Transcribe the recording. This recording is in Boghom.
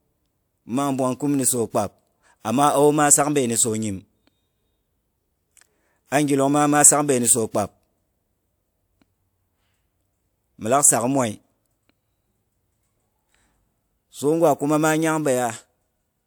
mang mbwang kim ni so kpab amma au ma sak bei ni so nyim. Angilong ma maa sak bei ni so kpab, milak sagh moi, soi ngwa kuma nyangbeiya